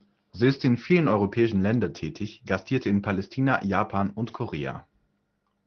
Sie ist in vielen europäischen Länder tätig, gastierte in Palästina, Japan und Korea.